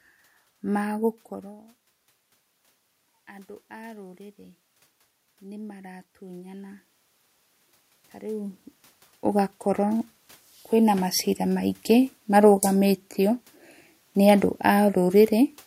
ma gũkorwo, andũ a rũrĩrĩ nĩmaratũnyana ta rĩũ ũngakora kwĩna macira maingĩ marũgamĩtĩo na andũ a rũrĩrĩ,